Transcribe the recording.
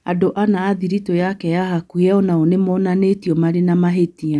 Andũ ana a thiritũ yake ya hakuhĩ o nao nĩ moonanĩtio marĩ na mahĩtia.